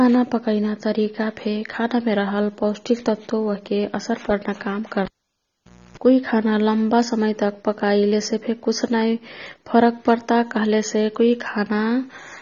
खाना पकैना तरिकफे खानामे रहल पौष्टिक तत्व ओह्के असर पर्ना काम कर्ता। कुई खाना लम्बा समय तक पकाईलेसेफे कुछनाई फरक पर्ता। कह्लेसे कुई खाना